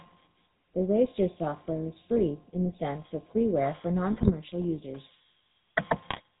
The "Racer" software is free, in the sense of freeware for non-commercial users.